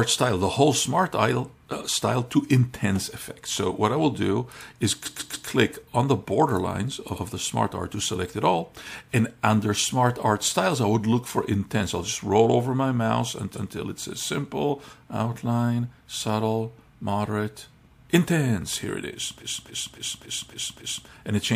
style, the whole smart idle, uh, style to intense effects. So what I will do is click on the borderlines of the smart art to select it all. And under smart art styles, I would look for intense. I'll just roll over my mouse until it says simple, outline, subtle, moderate, intense. Here it is. And it